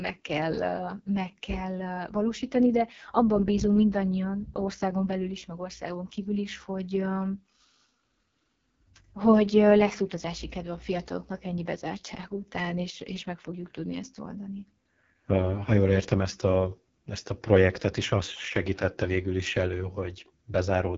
meg kell, meg kell valósítani, de abban bízunk mindannyian, országon belül is, meg országon kívül is, hogy hogy lesz utazási kedve a fiataloknak ennyi bezártság után, és, és meg fogjuk tudni ezt oldani. Ha jól értem, ezt a, ezt a projektet is azt segítette végül is elő, hogy bezáródott